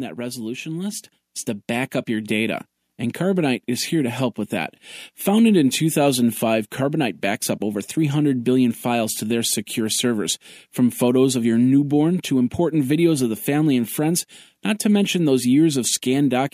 that resolution list is to back up your data and carbonite is here to help with that. Founded in 2005, Carbonite backs up over 300 billion files to their secure servers, from photos of your newborn to important videos of the family and friends, not to mention those years of scanned